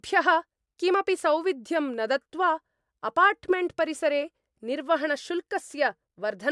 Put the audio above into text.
किमपि सौविध्यं न दत्त्वा, अपार्टमेण्ट्परिसरे निर्वहणशुल्कस्य